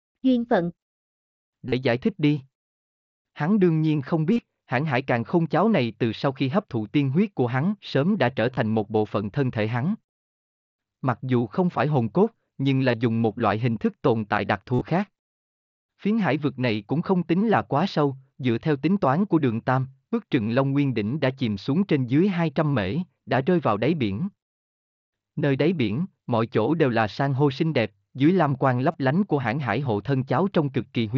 Duyên phận. Để giải thích đi. Hắn đương nhiên không biết, hãng hải càng không cháo này từ sau khi hấp thụ tiên huyết của hắn sớm đã trở thành một bộ phận thân thể hắn. Mặc dù không phải hồn cốt, nhưng là dùng một loại hình thức tồn tại đặc thù khác. Phiến hải vực này cũng không tính là quá sâu, dựa theo tính toán của đường Tam, ước chừng Long Nguyên Đỉnh đã chìm xuống trên dưới 200 mễ, đã rơi vào đáy biển. Nơi đáy biển, mọi chỗ đều là san hô xinh đẹp, dưới lam quang lấp lánh của hãng hải hộ thân cháu trông cực kỳ huyến